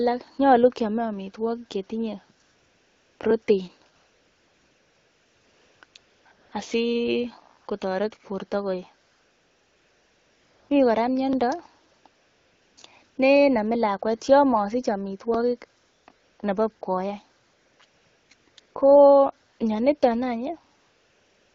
alak nyolu kyome amitwogik chetinye protein asi kotoret borto koet. Mi kora miando ne nome lakwet yon mosich amitwogik nebo pkoi any. Ko mianito any